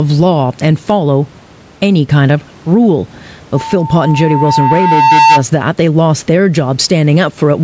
of law and follow any kind of rule. Both Philpott and Jody Wilson-Raybould did just that. They lost their job standing up for it